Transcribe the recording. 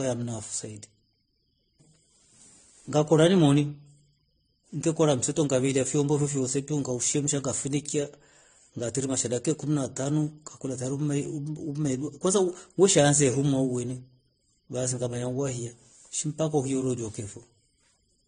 hini mweni ngekola mseto ngavela vindo fosee piuh ngafifunika vikashemka ngati rimo sha dakika kumi na tano wesheasa hiumwa we weni basi ngamanya waiya basi si pako uike urofeke.